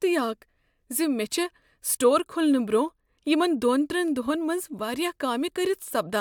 اشتعیاق ز مےٚ چھےٚ سٹور کھلنہٕ برٛۄنٛہہ یمن دۄن ترین دۄہن منٛز واریاہ کامہِ کٔرتھ سپداونہ۔